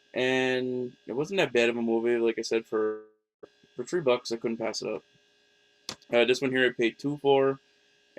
and it wasn't that bad of a movie. Like I said, for for three bucks, I couldn't pass it up. Uh, this one here, I paid two for,